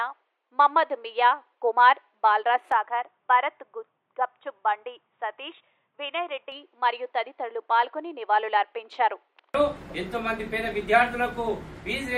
మహమ్మద్ మియా కుమార్ బాలరాజ్ సాగర్ భరత్ గప్చుప్ బండి సతీష్ వినయ్ రెడ్డి మరియు తదితరులు పాల్గొని నివాళులర్పించారు ఎంతో మంది పేద విద్యార్థులకు ఫీజు